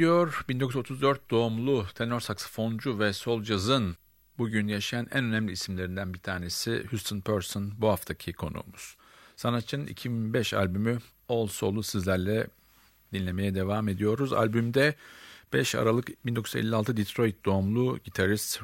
ediyor. 1934 doğumlu tenor saksafoncu ve sol cazın bugün yaşayan en önemli isimlerinden bir tanesi Houston Person bu haftaki konuğumuz. Sanatçının 2005 albümü All Soul'u sizlerle dinlemeye devam ediyoruz. Albümde 5 Aralık 1956 Detroit doğumlu gitarist